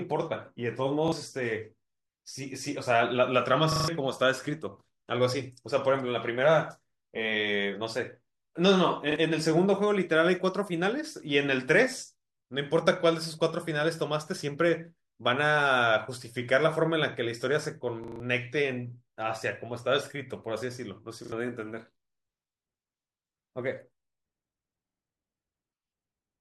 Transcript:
importa. Y de todos modos, este, sí, sí, o sea, la, la trama sigue como está escrito, algo así. O sea, por ejemplo, en la primera, eh, no sé. No, no, no, en, en el segundo juego literal hay cuatro finales y en el tres, no importa cuál de esos cuatro finales tomaste, siempre van a justificar la forma en la que la historia se conecte en- hacia como está escrito, por así decirlo. No sé si me doy a entender. Ok.